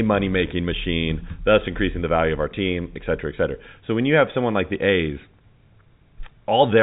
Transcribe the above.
money making machine, thus increasing the value of our team, et cetera, et cetera. So when you have someone like the A's, all they're